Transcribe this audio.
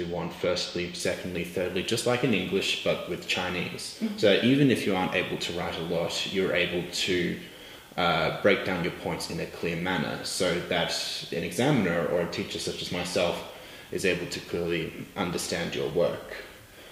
we want firstly, secondly, thirdly, just like in English, but with Chinese. Mm-hmm. So even if you aren't able to write a lot, you're able to uh, break down your points in a clear manner so that an examiner or a teacher such as myself is able to clearly understand your work.